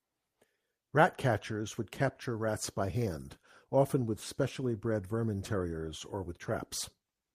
Rat-catchers would capture rats by hand, often with specially-bred vermin terriers, or with traps.